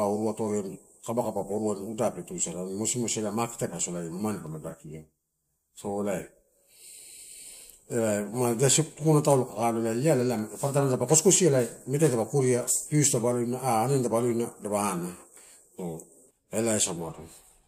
uru atoria, kabakaba ai pa pitu atoria wain uda te tuisala wain mosimosi ela madeasuk pa sola iama mane taulo ma baba kia. So ela iala mada kosikosia mete pa kuria pisu dapa ah aniani dapa ana se elaiasa umado.